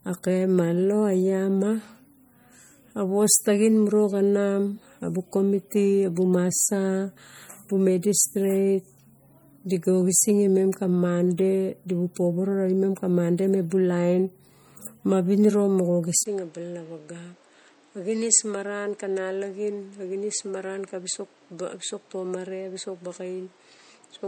Ok malolo ga gar ma a os taine muro kaluvan, a bu comit abu masa, ba medistret di ga orgisim em ka monday, di bub poruoro ravim ka monday me bu. Lime, ma viniro moga orgisim a balanaga viaga oinis maran ka nalagime, ginio maran ka visok to mare, visok bagim